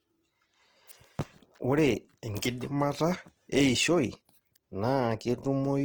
ore enkidimata eishoi naa ketumoyu